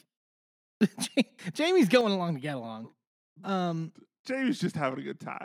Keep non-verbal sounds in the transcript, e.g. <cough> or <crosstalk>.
<laughs> Jamie's going along to get along. Um, Jamie's just having a good time.